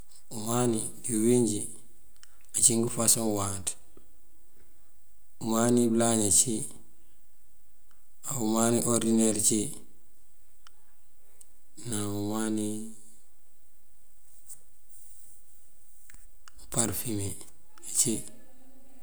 Umani dí bëwínjí ací ngëfasoŋ ngëwáanţ: umani bëlaña ací, aw umani orëdiner cí ná umani uparëfume ací.